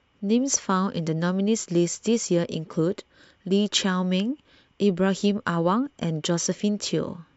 names found in the nominees' list this year include Lee Chiaw Meng Ibrahim Awang and Josephine Teo